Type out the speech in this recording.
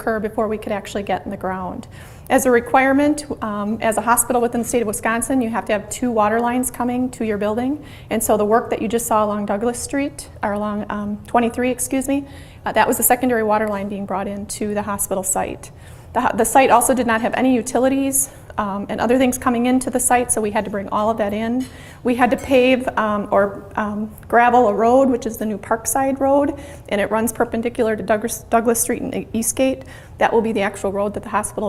occur before we could actually get in the ground. As a requirement, um, as a hospital within the state of Wisconsin, you have to have two water lines coming to your building. And so the work that you just saw along Douglas Street, or along um, 23, excuse me, uh, that was the secondary water line being brought into the hospital site. The, the site also did not have any utilities, um, and other things coming into the site, so we had to bring all of that in. We had to pave um, or um, gravel a road, which is the new Parkside Road, and it runs perpendicular to Douglas, Douglas Street and Eastgate. That will be the actual road that the hospital